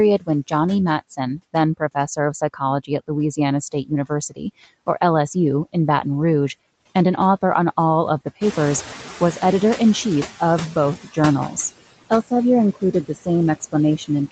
period when Johnny Matson, then professor of psychology at Louisiana State University, or LSU, in Baton Rouge, and an author on all of the papers, was editor in chief of both journals. Elsevier included the same explanation in 23